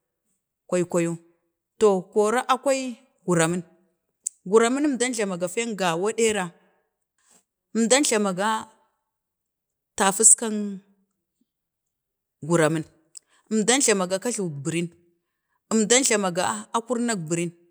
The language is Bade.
kwakwayo. To kori akwai guramin, guramin əmdannun jlamage fee gawa ɗera, əmɗan jlama ga, japuskang guramin, əmdan jlama ga kajlawan birin, əmdan jlama ga a kurnak birin